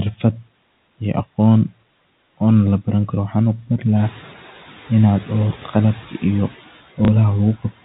xirfad iyo aqoon oona labaran karo waxaan ku fari laha inaad oo horta qalabka iyo howlaha lagu qabto